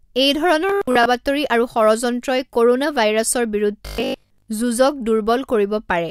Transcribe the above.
এইধৰণৰ উৰা বাতৰি আৰু ষড়যন্ত্ৰই ক’ৰোনা ভাইৰাছৰ বিৰুদ্ধে যুঁজক দূৰ্বল কৰিব পাৰে।